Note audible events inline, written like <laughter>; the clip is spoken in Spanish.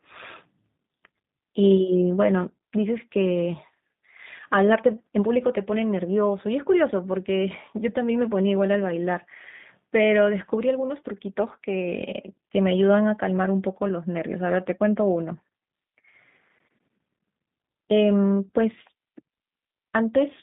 Y bueno, dices que hablarte en público te pone nervioso y es curioso porque <laughs> yo también me ponía igual al bailar, pero descubrí algunos truquitos que, que me ayudan a calmar un poco los nervios. A ver, te cuento uno. Em, pues antes